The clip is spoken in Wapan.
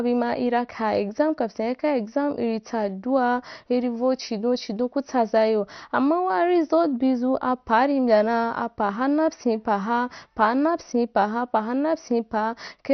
bi ma ira ka exam kapyin’a ika exam iritsa dua, irí vo chidon – chidon kutsazaiyo amma waa result bi zu paa rimbya dan apgha napyía paha pahe napyia paha – paha napyin paha kai